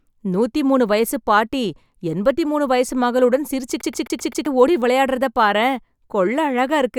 நூத்திமூனு வயசு பாட்டி, எண்பத்து மூனு வயசு மகளுடன் சிரிச்சுகிட்டே ஓடி விளையாடறத பாரேன்... கொள்ளை அழகா